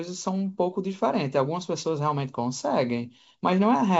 coisas são um pouco diferentes. Algumas pessoas realmente conseguem, mas não é a